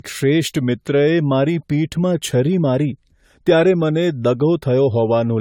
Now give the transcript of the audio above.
એક શ્રેષ્ઠ મિત્રએ મારી પીઠમાં છરી મારી ત્યારે મને દગો થયો હોવાનું